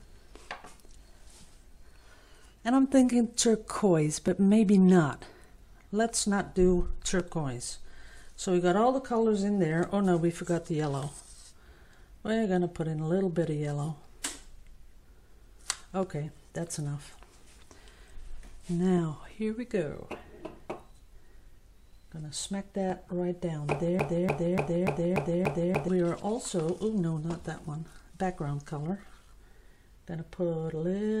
And I'm thinking turquoise, but maybe not. Let's not do turquoise. So we got all the colors in there. Oh no, we forgot the yellow. We're going to put in a little bit of yellow. Okay, that's enough. Now, here we go. Gonna smack that right down there. we are also, oh no, not that one, background color. Gonna put a little